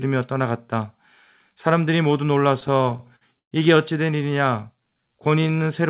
지르며 떠나갔다. 사람들이 모두 놀라서 이게 어찌된 일이냐? 권위 있는 새로운